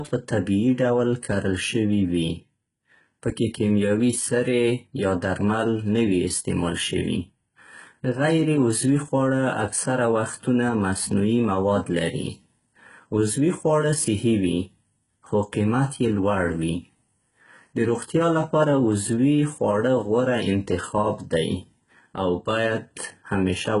په طبیعي ډول کرل شوي وي. پکې کیمیاوي سرې یا درمل نه وي استعمال شوي. غیر عضوي خواړه اکثره وختونه مصنوعي مواد لري. عضوي خواړه صحي وي، خو قیمت یې لوړ وي. د روغتیا له پاره عضوي خواړه غوره انتخاب دي او بايد همېشه